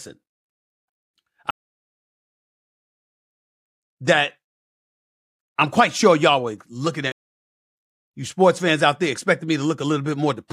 I that I'm quite sure y'all were looking at you sports fans out there, expecting me to look a little bit more